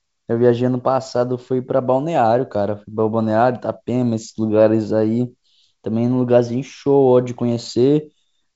Eu viajei ano passado, eu fui pra Balneário, cara. Fui pra Balneário, Itapema, esses lugares aí. Também um lugarzinho show, ó, de conhecer.